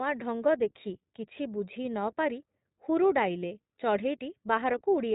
ଢଙ୍ଗ ଦେଖି, କିଛି ବୁଝି ନପାରି, ହୁରୁଡ଼ାଇଲେ, ଚଢ଼େଇଟି ବାହାରକୁ ଉଡ଼ି